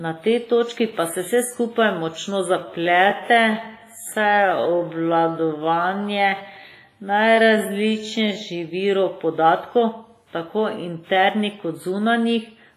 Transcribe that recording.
Na tej točki pa se vse skupaj močno zaplete, saj je obvladovanje najrazličnejših virov podatkov, tako internih kot zunanjih,